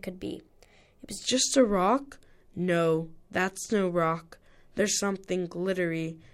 could be. It was just a rock? No, that's no rock. There's something glittery